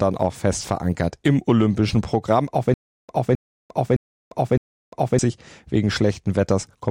dann auch fest verankert im olympischen Programm, auch wenn wegen schlechten Wetters